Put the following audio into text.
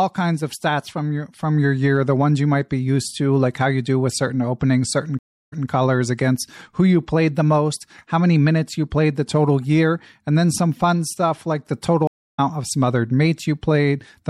kinds of stats from your from your year, the ones you might be used to, like how you do with certain openings, certain colors against who you played the most, how many minutes you played the total year, and then some fun stuff like the total amount of smothered mates you played, the